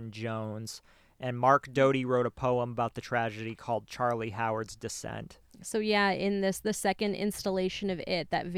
Jones. And Mark Doty wrote a poem about the tragedy called Charlie Howard's Descent. So yeah, in this the second installation of it, that